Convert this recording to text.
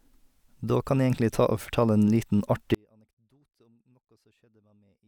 Da kan jeg egentlig ta og fortelle en liten, artig